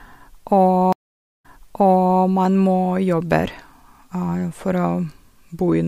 Og man må jobber for å bo i